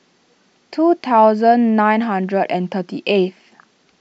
two thousand nine hundred and thirty eighth